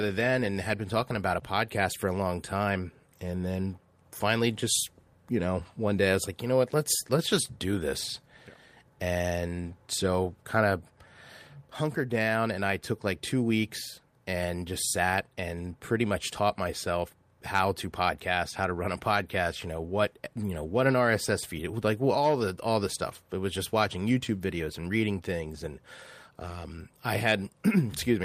then, and had been talking about a podcast for a long time and then finally just you know one day I was like you know what let's let's just do this yeah. and so kind of hunkered down and I took like 2 weeks and just sat and pretty much taught myself how to podcast, how to run a podcast, you know, what you know, what an RSS feed, it was like well, all the all the stuff. It was just watching YouTube videos and reading things and um, I had excuse